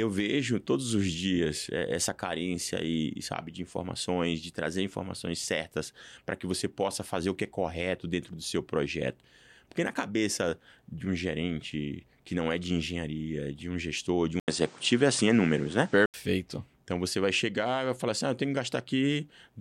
eu vejo todos os dias é, essa carência aí, sabe, de informações, de trazer informações certas para que você possa fazer o que é correto dentro do seu projeto. Porque na cabeça de um gerente que não é de engenharia, de um gestor, de um executivo, é assim, é números, né? Perfeito. Então você vai chegar e vai falar assim: ah, eu tenho que gastar aqui